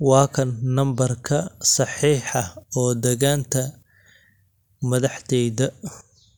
waa kan nambarka saxiixa oo dagaanta madaxdeyda